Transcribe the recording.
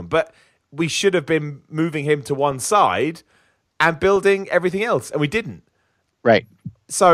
but we should have been moving him to one side and building everything else, and we didn't. Right. So